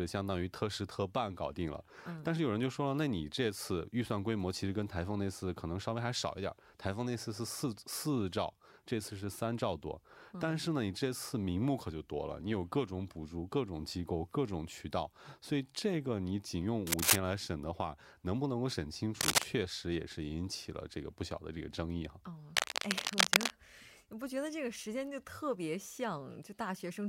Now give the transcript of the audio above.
相当于特事特办搞定了。但是有人就说，那你这次预算规模其实跟台风那次可能稍微还少一点，台风那次是四四兆。这次是三兆多，但是呢，你这次名目可就多了，你有各种补助、各种机构、各种渠道，所以这个你仅用五天来审的话，能不能够审清楚，确实也是引起了这个不小的这个争议哈。哦，哎，我觉得。你不觉得这个时间就特别像就大学生